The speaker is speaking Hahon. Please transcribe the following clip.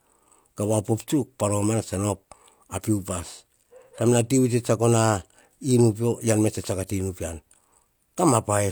ka opop tsuk paromana, va pe upas. Tivati tsetseako na inu pio, ean me tsa tsiako a te inu pean. Kam vapaesem